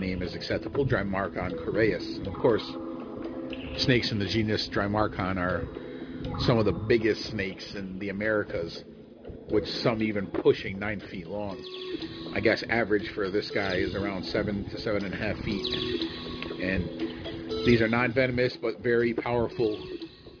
name is acceptable. Drymarchon corais. And of course, snakes in the genus Drymarchon are some of the biggest snakes in the Americas with some even pushing nine feet long. I guess average for this guy is around seven to seven and a half feet. And these are non venomous but very powerful